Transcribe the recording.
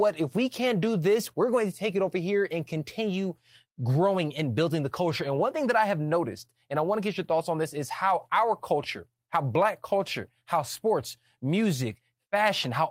what? If we can't do this, we're going to take it over here and continue growing and building the culture. And one thing that I have noticed, and I want to get your thoughts on this, is how our culture, how black culture, how sports, music, fashion, how